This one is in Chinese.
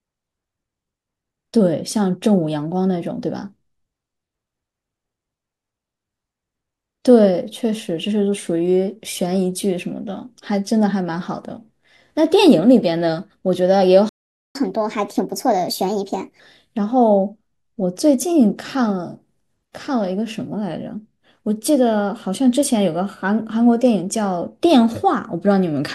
对，像正午阳光那种，对吧？对，确实，这是属于悬疑剧什么的，还真的还蛮好的。那电影里边呢，我觉得也有很多还挺不错的悬疑片。然后我最近看了看了一个什么来着？我记得好像之前有个韩韩国电影叫《电话》，我不知道你有没有看